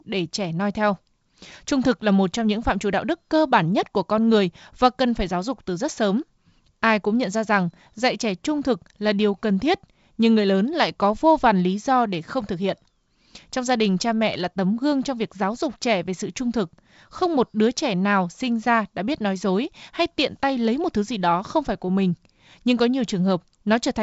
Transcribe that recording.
để trẻ noi theo. Trung thực là một trong những phạm trù đạo đức cơ bản nhất của con người và cần phải giáo dục từ rất sớm. Ai cũng nhận ra rằng dạy trẻ trung thực là điều cần thiết, nhưng người lớn lại có vô vàn lý do để không thực hiện. Trong gia đình cha mẹ là tấm gương trong việc giáo dục trẻ về sự trung thực. Không một đứa trẻ nào sinh ra đã biết nói dối hay tiện tay lấy một thứ gì đó không phải của mình – nhưng có nhiều trường hợp nó trở